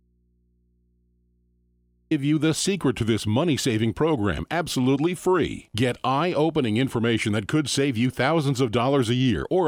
free give you the secret to this money saving program absolutely free. Get eye opening information that could save you thousands of dollars a year or